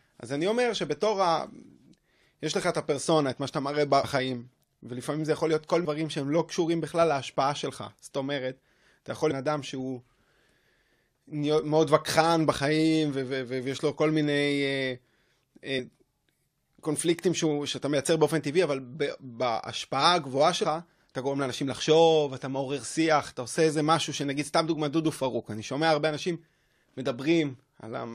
אז אני אומר שבתור ה... יש לך את הפרסונה, את מה שאתה מראה בחיים, ולפעמים זה יכול להיות כל דברים שהם לא קשורים בכלל להשפעה שלך. זאת אומרת, אתה יכול אדם שהוא מאוד וכחן בחיים, ו- ו- ו- ויש לו כל מיני... Uh, uh, קונפליקטים שהוא, שאתה מייצר באופן טבעי, אבל ב- בהשפעה הגבוהה שלך, אתה גורם לאנשים לחשוב, אתה מעורר שיח, אתה עושה איזה משהו שנגיד, סתם דוגמא, דודו פרוק. אני שומע הרבה אנשים מדברים על